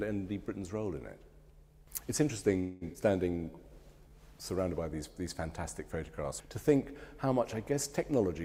and the Britain's role in it. It's interesting standing surrounded by these, these fantastic photographs to think how much, I guess, technology,